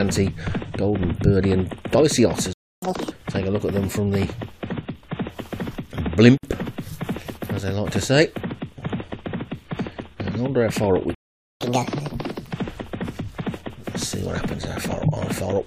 Ante, Golden Birdie, and Dicey Oss as we Take a look at them from the blimp, as I like to say. I wonder how far up we can go. Let's see what happens, how far, how far up